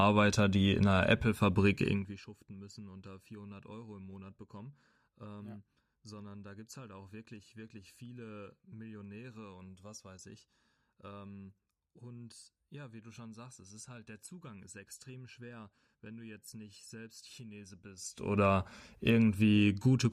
Arbeiter, die in einer Apple-Fabrik irgendwie schuften müssen und da 400 Euro im Monat bekommen. Ähm, ja. Sondern da gibt's halt auch wirklich, wirklich viele Millionäre und was weiß ich. Ähm, und ja, wie du schon sagst, es ist halt, der Zugang ist extrem schwer, wenn du jetzt nicht selbst Chinese bist oder irgendwie gute